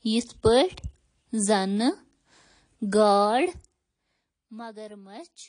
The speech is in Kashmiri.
آکٹوپس،